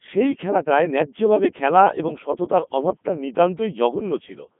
সেই খেলাটায় ন্যায্যভাবে খেলা এবং সততার অভাবটা নিতান্তই জঘন্য ছিল।